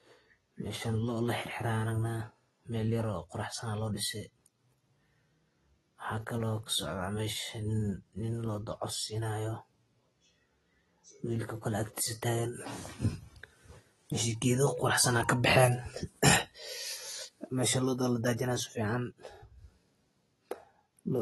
meshan maxan arki hayna lo la xir xire meel qurax san waxaa kalo kusocda mesha nin lodha cos sinayo wil agtisa tagan mesha geeda quraxsan aya kabaxen